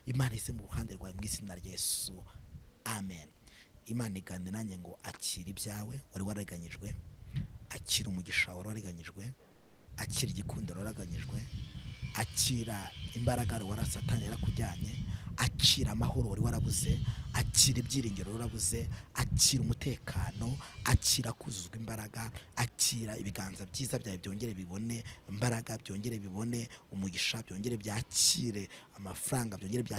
imana ize mu ruhande rwawe mu izina rya yesu amen imana igana nanjye ngo akira ibyawe wari waraganyijwe akira umugisha wari waraganyijwe akira igikundo waraganyijwe akira imbaraga warasatani yarakujyanye akira amahoro wari warabuze akira ibyiringiro warabuze akira umutekano akira kuzuzwa imbaraga akira ibiganza byiza byawe byongere bibone imbaraga byongere bibone umugisha byongere byakire amafaranga byongere